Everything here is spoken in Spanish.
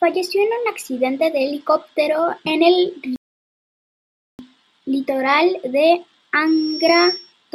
Falleció en un accidente de helicóptero en el litoral de Angra